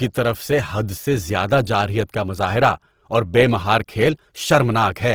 کی طرف سے حد سے زیادہ جارحیت کا مظاہرہ اور بے مہار کھیل شرمناک ہے